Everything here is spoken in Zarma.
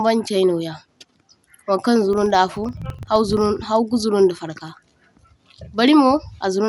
i'bambanchai noya, wankaŋ zurunda afo, hau zuru hau ga zurun da farka, bari mo a zurun